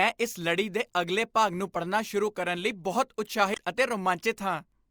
ਮੈਂ ਇਸ ਲੜੀ ਦੇ ਅਗਲੇ ਭਾਗ ਨੂੰ ਪੜਨਾ ਸ਼ੁਰੂ ਕਰਨ ਲਈ ਬਹੁਤ ਉਤਸ਼ਾਹਿਤ ਅਤੇ ਰੋਮਾਂਚਿਤ ਹਾਂ!